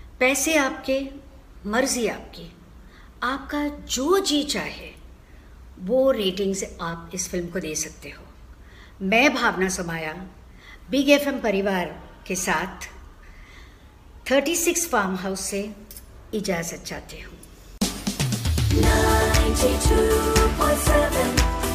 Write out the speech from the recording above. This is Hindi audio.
पैसे आपके मर्जी आपकी आपका जो जी चाहे वो रेटिंग्स आप इस फिल्म को दे सकते हो मैं भावना समाया बिग एफ परिवार के साथ 36 फार्म हाउस से इजाज़त चाहती हूँ